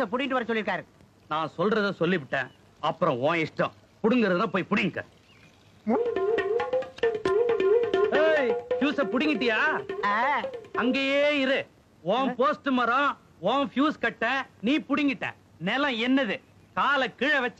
புடிங்கிட்டு வர சொல்லிருக்காரு நான் சொல்றத சொல்லிவிட்டேன் அப்புறம் உன் இஷ்டம் புடுங்கறத போய் புடிங்க ஃபியூஸ புடுங்கிட்டியா அங்கேயே இரு உன் போஸ்ட் மரம் உன் பியூஸ் கட்ட நீ புடுங்கிட்ட நிலம் என்னது காலை கீழே வச்ச